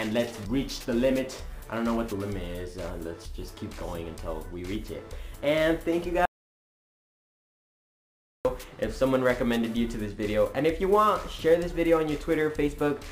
and let's reach the limit I don't know what the limit is uh, let's just keep going until we reach it and thank you guys. if someone recommended you to this video. And if you want, share this video on your Twitter, Facebook,